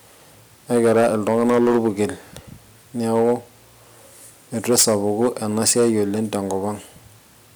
ekira iltung'anak lorpukel. Neeku, eitu esapuku enasiai oleng tenkop ang.